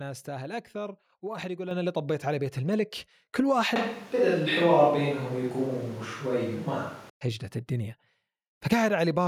أستاهل أكثر واحد يقول أنا اللي طبيت على بيت الملك كل واحد بدأ الحوار بينهم يقوم وشوي وما هجدت الدنيا فقعد علي بابا